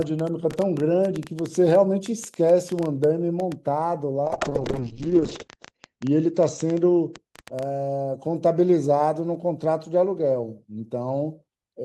dinâmica tão grande que você realmente esquece o andaime montado lá por alguns dias e ele está sendo eh, contabilizado no contrato de aluguel. Então,